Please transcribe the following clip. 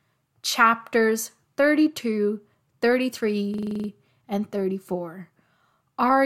chapters 32, 33, and 34.